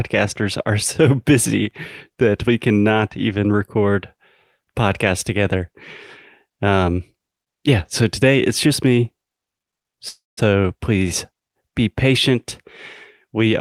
podcasters are so busy that we cannot even record podcasts together. Um, yeah, so today it's just me. So please be patient. We